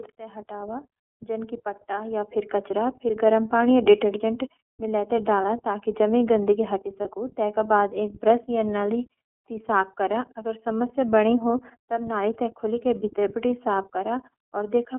ते हटावा जन की पट्टा या फिर कचरा। फिर गरम पानी या डिटार्जेंट टी मिले ते डाला ताकी जमी गंदगी हटी सकु.टेका बैड एक ब्रश या नली सी सैफ क्रा.अगर समस्या बनी हो तब नली ते खोलिक भितर बिटी साफ करा और देखा